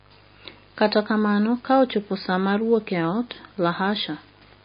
Kata kamano, ka ochopo sa mar wuok e ot, Lahasha!